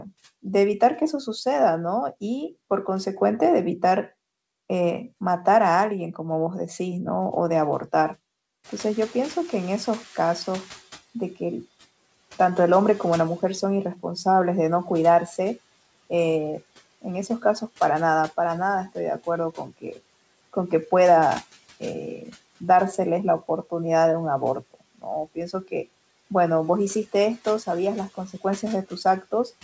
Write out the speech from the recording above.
de evitar que eso suceda, ¿no? Y por consecuente, de evitar eh, matar a alguien, como vos decís, ¿no? O de abortar. Entonces, yo pienso que en esos casos de que tanto el hombre como la mujer son irresponsables de no cuidarse, eh, en esos casos para nada, para nada estoy de acuerdo con que, con que pueda eh, dárseles la oportunidad de un aborto, ¿no? Pienso que, bueno, vos hiciste esto, sabías las consecuencias de tus actos,